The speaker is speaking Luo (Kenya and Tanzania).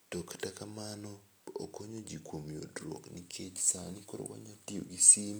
,to kata kamano okonyo ji kuom yudruok nikech sani wanya tiyo gi simbe